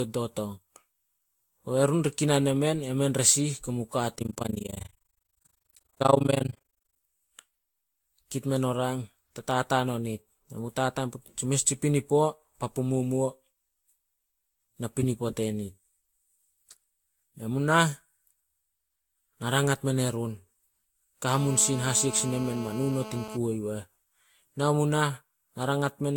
dio tong. Kobe run di kinan emen, emen resih ka mu ka a tin pan i eh. Kao men, kit men o rang, ta tataan onit. tsi mes tsi pinipo papu mumuo, napinipo tenit. Men mu nah, na rangat men erun, kan hamunisin hasiek sin nemen ma nu not in kuo yu eh. Nao mu nah, na rangat men